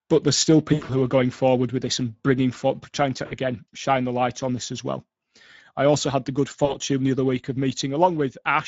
but there's still people who are going forward with this and bringing for, trying to again shine the light on this as well. I also had the good fortune the other week of meeting along with Ash